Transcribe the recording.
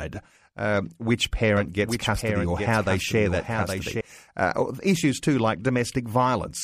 Uh, which parent gets custody or how they share that custody. Uh, issues too, like domestic violence.